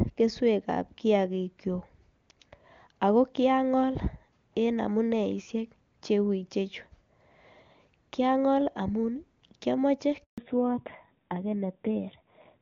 keswekab kiyakik chuk ako kiangol en amuneishek cheu ichechu. Kiangol amun kiomoche keswot age neter